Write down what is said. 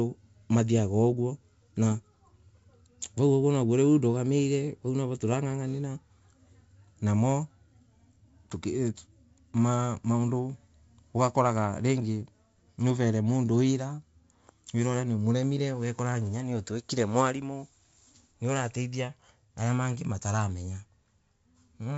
mathiaga oguo nav au navo ndugamaire vau navo turanganganira namo maondo ugakoraga novere mondo wira wira nomoremire we kuranyinya notuakire mwalimu niurateithia ariamana mataramenya mmh